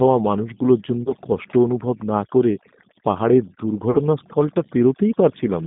হওয়া মানুষগুলোর জন্য কষ্ট অনুভব না করে পাহাড়ের দুর্ঘটনাস্থলটা পেরোতেই পারছিলাম